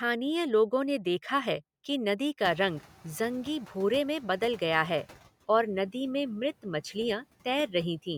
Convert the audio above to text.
स्थानीय लोगों ने देखा है कि नदी का रंग ज़ंगी भूरे में बदल गया है और नदी में मृत मछलियाँ तैर रही थीं।